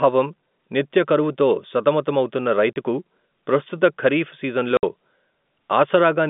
నిత్య కరవుతో సతమతమౌతున్న రైతుకు, ప్రస్తుత ఖరీఫ్ సీజన్లో, ఆసరాగా